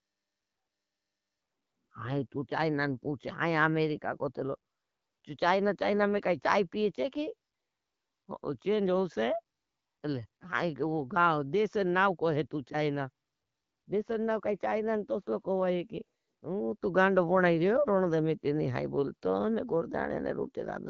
आई तू चाईनान पूछे, आई अमेरिका को तो लो। तू चाईना चाईना में काई चाई पियेचे की। वो चेंज होसे। अले, आई वो गाए हो, देशन नाव कोहे तू चाईनान। देशन नाव काई चाईनान तो स्वागत होगा ये की। आई तू गाए हो, देशन नाव काई